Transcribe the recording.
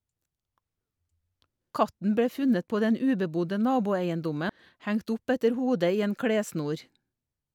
Katten ble funnet på den ubebodde naboeiendommen, hengt opp etter hodet i en klessnor.